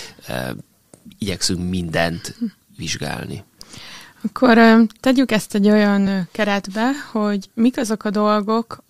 igyekszünk mindent vizsgálni. Akkor tegyük ezt egy olyan keretbe, hogy mik azok a dolgok,